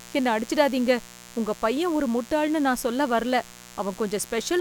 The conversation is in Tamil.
என்ன அடிச்சுடாதீங்க. உங்க பையன் ஒரு முட்டாள்னு நான் சொல்ல வரல, அவன் கொஞ்சம் ஸ்பெஷல்ங்கிற